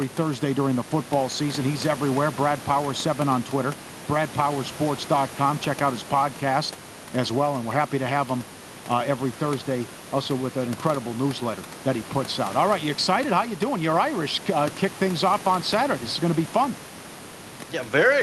Thursday during the football season. He's everywhere. Brad Powers7 on Twitter, bradpowersports.com. Check out his podcast as well. And we're happy to have him uh, every Thursday, also with an incredible newsletter that he puts out. All right, you excited? How you doing? You're Irish. Uh, kick things off on Saturday. This is going to be fun. Yeah, very